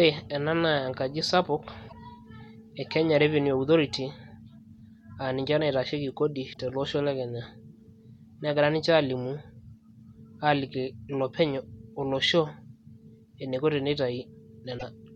ena naa enkaji sapuk e Kenya Revenue Authority ,na ninche naitasheki kodi tolosho le Kenya. Negira ninche alimu, aliki ilopeny olosho eniko teneitayu ena